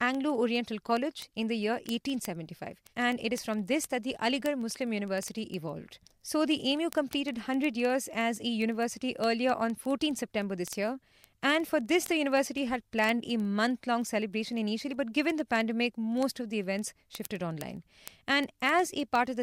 Anglo Oriental College, in the year 1875. And it is from this that the Aligarh Muslim University evolved. So the AMU completed 100 years as a university earlier on 14 September this year. And for this, the university had planned a month long celebration initially, but given the pandemic, most of the events shifted online. And as a part of the